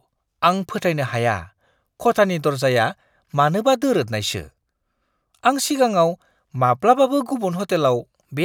आं फोथायनो हाया खथानि दर्जाया मानोबा दोरोदनायसो! आं सिगाङाव माब्लाबाबो गुबुन हटेलाव